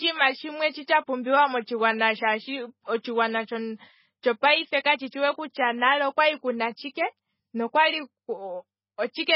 otshiima tsha pumbiwa motshigwana shaashi otshigwana tsho payife katshi tshi we kutya nale okwali kuna tshike, nokwali, otshike